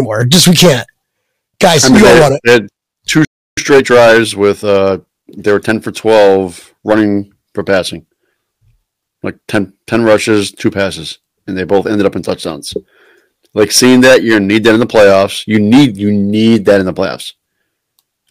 anymore. Just we can't. Guys, I mean, you all want it. two straight drives with, uh, they were 10 for 12 running for passing, like 10, 10 rushes, two passes, and they both ended up in touchdowns. Like seeing that, you're going to need that in the playoffs. You need, you need that in the playoffs.